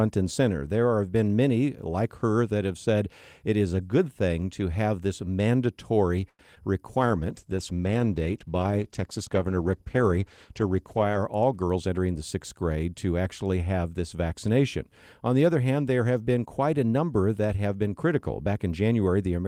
and center. There have been many like her that have said it is a good thing to have this mandatory requirement, this mandate by Texas Governor Rick Perry to require all girls entering the sixth grade to actually have this vaccination. On the other hand, there have been quite a number that have been critical. Back in January, the